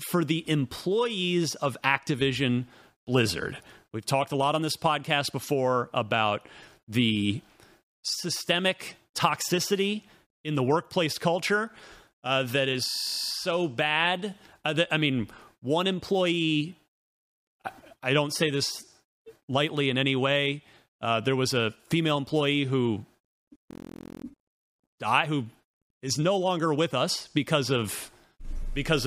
for the employees of Activision Blizzard. We've talked a lot on this podcast before about the systemic toxicity in the workplace culture uh, that is so bad uh, that, I mean, one employee, I don't say this lightly in any way. Uh, there was a female employee who I who is no longer with us because of because